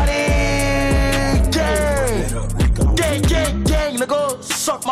Lottie! gang, gang, nigga, suck